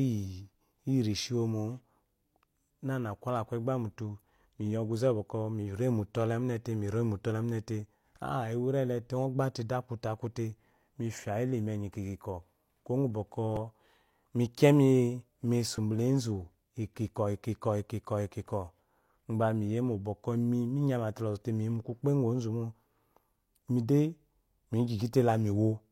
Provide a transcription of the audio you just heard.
yirishi womo nana kola ku ede mutu miyi ɔguze miremutu ɔle munete miremutu ɔle nunete aa enuele ogbate de dete akute akute mifia ilimi enyi ikikwɔ kikwɔ kikwɔ gba miyewn bami nyamate lɔzɔte miyi muku kpe gu ozu mo mide migyigyite